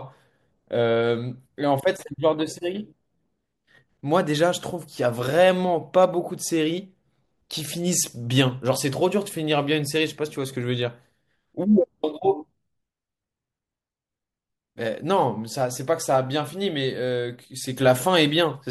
Euh, et en fait, c'est le genre de série. Moi, déjà, je trouve qu'il y a vraiment pas beaucoup de séries qui finissent bien. Genre, c'est trop dur de finir bien une série, je sais pas si tu vois ce que je veux dire. Ou, en gros, euh, non, mais ça, c'est pas que ça a bien fini, mais euh, que- c'est que la fin est bien. C'est